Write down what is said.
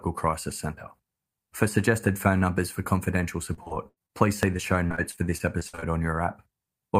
crisis centre. For suggested phone numbers for confidential support, please see the show notes for this episode on your app